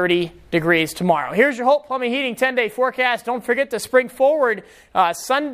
30 degrees tomorrow. Here's your Holt Plumbing Heating 10-day forecast. Don't forget to spring forward uh, Sunday